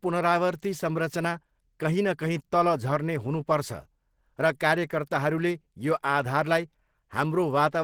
पुनरावर्ती संरचना कहीँ न कहीँ 'तल झर्ने' हुनुपर्छ र कार्यकर्ताहरूले यो आधारलाई हाम्रो